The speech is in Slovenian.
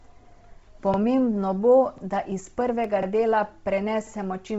Pomembno bo, da iz prvega dela prenesemo čim